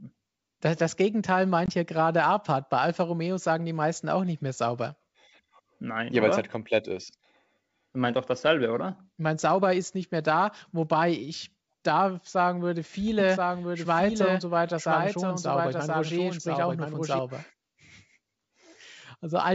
Das, das Gegenteil meint hier gerade Apart. Bei Alfa Romeo sagen die meisten auch nicht mehr sauber. Nein. Ja, weil es halt komplett ist. Meint doch dasselbe, oder? Meint sauber ist nicht mehr da, wobei ich da sagen würde, viele Schweizer und so weiter sagen schon sauber. Ich meine, Roger spricht auch nur von sauber. Also